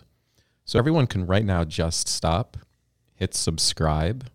So, everyone can right now just stop, hit subscribe,